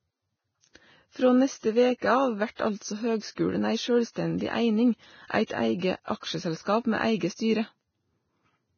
Frå neste veke av vert altså høgskulen ei sjølvstendig eining, eit eige aksjeselskap med eige styre.